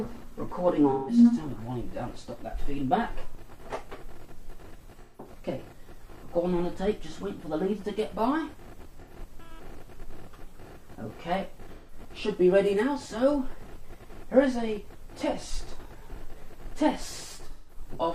recording on Let's turn the volume down to stop that feedback. Okay, recording on the tape, just waiting for the leader to get by. Okay, should be ready now, so here is a test, test of